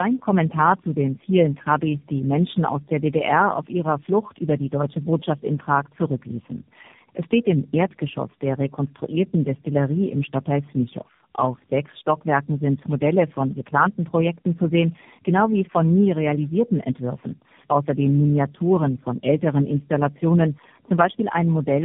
sein Kommentar zu den vielen Trabis, die Menschen aus der DDR auf ihrer Flucht über die deutsche Botschaft in Prag zurückließen. Es steht im Erdgeschoss der rekonstruierten Destillerie im Stadtteil Smichow. Auf sechs Stockwerken sind Modelle von geplanten Projekten zu sehen, genau wie von nie realisierten Entwürfen. Außerdem Miniaturen von älteren Installationen, zum Beispiel ein Modell